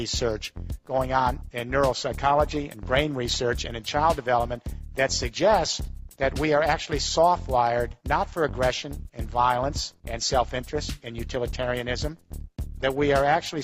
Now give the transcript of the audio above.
research going on in neuropsychology and brain research and in child development that suggests that we are actually soft wired not for aggression and violence and self interest and utilitarianism, that we are actually